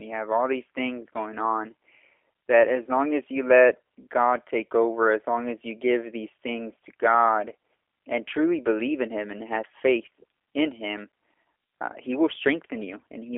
you have all these things going on, that as long as you let God take over, as long as you give these things to God and truly believe in Him and have faith in Him, uh, He will strengthen you and He